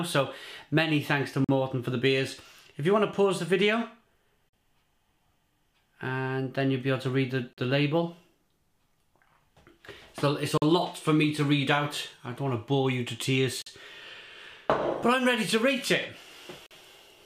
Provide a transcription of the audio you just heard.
so many thanks to Morton for the beers. If you want to pause the video, and then you'll be able to read the, the label. So it's a lot for me to read out. I don't want to bore you to tears, but I'm ready to rate it.